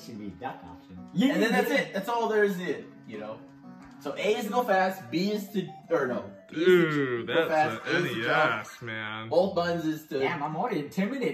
should be duck option. Yeah, and then that's it. That's all there is it, you know? So A is to go fast, B is to, or no. B Dude, that's fast, an NES, man. Both buttons is to. Damn, I'm already intimidated.